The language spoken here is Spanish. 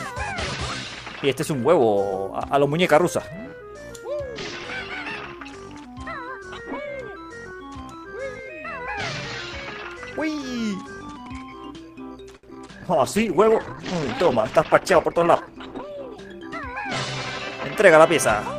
Y este es un huevo. A, los muñecas rusas. ¡Uy! ¡Ah, sí, huevo! Uy, mm, toma, estás parcheado por todos lados. Entrega la pieza.